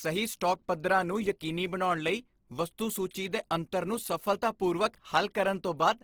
ਸਹੀ ਸਟਾਕ ਪੱਧਰਾਂ ਨੂੰ ਯਕੀਨੀ ਬਣਾਉਣ ਲਈ, ਵਸਤੂ ਸੂਚੀ ਦੇ ਅੰਤਰ ਨੂੰ ਸਫ਼ਲਤਾਪੂਰਵਕ ਹੱਲ ਕਰਨ ਤੋਂ ਬਾਅਦ